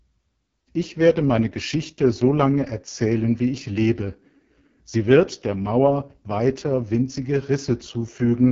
Ich werde meine Geschichte so lange erzählen, wie ich lebe. Sie wird der Mauer weiter winzige Risse zufügen,